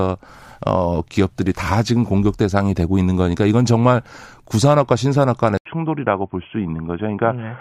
어, 기업들이 다 지금 공격 대상이 되고 있는 거니까 이건 정말 구산업과 신산업 간의 충돌이라고 볼 수 있는 거죠. 그러니까 네.